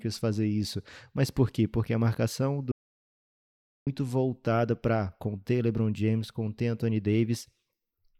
fazer isso. Mas por quê? Porque a marcação do muito voltada para conter LeBron James, conter Anthony Davis